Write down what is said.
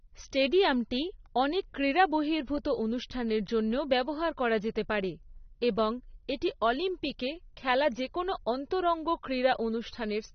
স্টেডিয়ামটি অনেক ক্রীড়াবহির্ভূত অনুষ্ঠানের জন্যও ব্যবহার করা যেতে পারে এবং এটি অলিম্পিকে খেলা যেকোনো অন্তরঙ্গন ক্রিড়া অনুষ্ঠানের